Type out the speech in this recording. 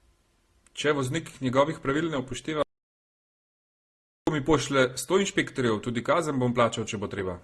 Če voznik njegovih pravil ne upošteva, mi pošlje sto inšpektorjev, tudi kazen bom plačal, če bo treba.